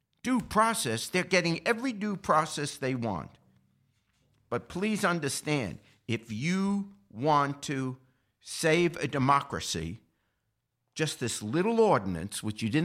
Due process, they're getting every due process they want. But please understand, if you want to save a democracy, just this little ordinance, which you didn't